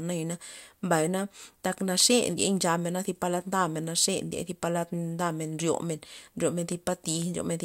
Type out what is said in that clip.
nayana, mbay tak naxe ndyen nchamena zipta palad ndamen xe palad ndamen nryomen- nryomen thi pa tij nryo men zi